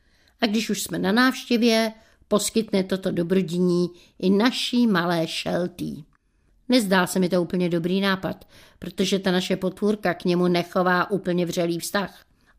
a když už jsme na návštěvě, poskytne toto dobrodiní i naší malé šeltý. Nezdál se mi to úplně dobrý nápad, protože ta naše potvůrka k němu nechová úplně vřelý vztah.